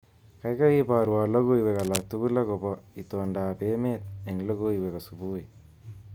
Kaikai iborwo logoiwek alatugul akobo itondoab emet eng logoiwekab subui